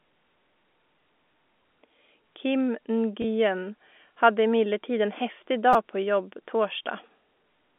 Kim Nguyen hadde imidlertid en heftig dag på jobb torsdag.